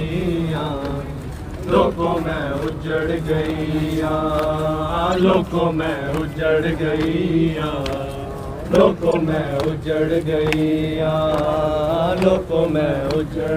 गई लोगों में उजड़ गई लोगों में उजड़ गई लोको मैं उजड़ गईया लोको मैं उजड़